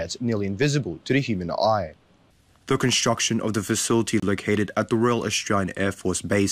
nearly invisible to the human eye. The construction of the facility located at the Royal Australian Air Force Base